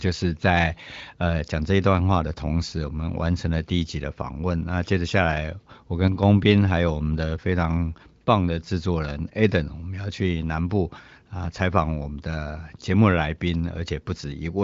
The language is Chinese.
就是在呃讲这一段话的同时，我们完成了第一集的访问。那接着下来，我跟工斌还有我们的非常棒的制作人 a d e n 我们要去南部啊采访我们的节目来宾，而且不止一位